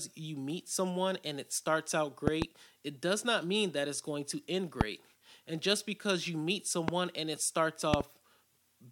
you meet someone and it starts out great, it does not mean that it's going to end great. And just because you meet someone and it starts off